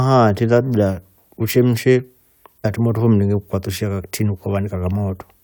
haatri labda ngishemshe, iltre moto fo mruveni ukatoshia ktini ukavanika ila motro.